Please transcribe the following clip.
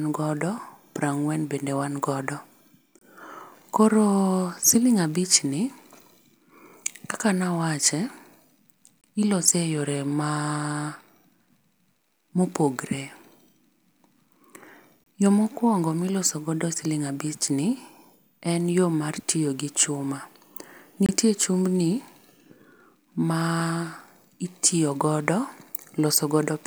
godo, piero ang'wen bende wan godo. Koro siling abich ni, kaka nawache, ilose e yore ma mopogore. Yo mokwongo ma iloso godo siling abichni, en yo mar tiyo gi chuma. Nitie chumbni ma itiyo godo loso godo